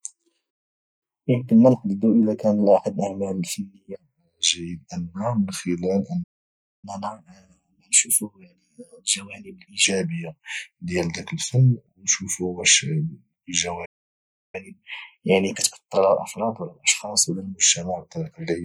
امكنا نحددو الى كان احد الاعمال الفنية جيد ام لا من خلال اننا نشوفو يعني الجوانب الاجابية ديال داك الفن او نشوفو واش الجوانب كتاتر على الافراد ولى على الاشخاص وعلى المجتمع بطريقة اللي